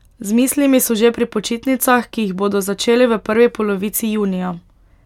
Z mislimi so že pri počitnicah, ki jih bodo začeli v prvi polovici junija.